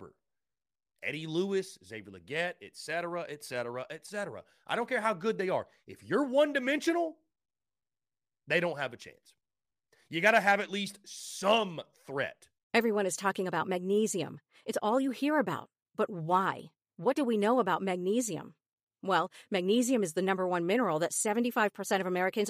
Eddie Lewis, Xavier Legette, et cetera, et cetera, et cetera. I don't care how good they are. If you're one dimensional, they don't have a chance. You got to have at least some threat. Everyone is talking about magnesium. It's all you hear about. But why? What do we know about magnesium? Well, magnesium is the number one mineral that 75% of Americans